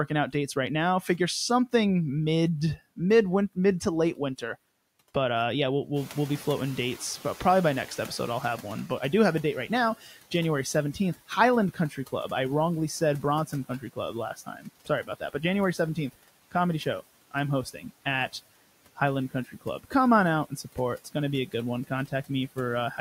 working out dates right now. Figure something mid mid mid to late winter but uh, yeah, we'll, we'll we'll be floating dates. Probably by next episode, I'll have one. But I do have a date right now, January seventeenth, Highland Country Club. I wrongly said Bronson Country Club last time. Sorry about that. But January seventeenth, comedy show I'm hosting at Highland Country Club. Come on out and support. It's going to be a good one. Contact me for uh, how